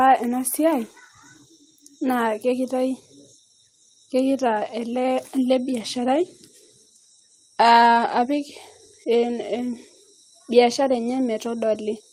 enasiai na kegita ele biasharai apik biashara enye metodili